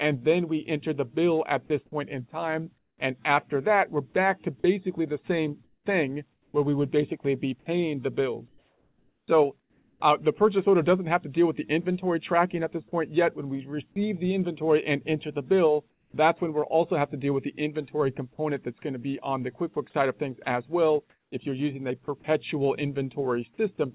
and then we enter the bill at this point in time. And after that, we're back to basically the same thing where we would basically be paying the bills. So uh, the purchase order doesn't have to deal with the inventory tracking at this point yet. When we receive the inventory and enter the bill, that's when we'll also have to deal with the inventory component that's going to be on the QuickBooks side of things as well. If you're using a perpetual inventory system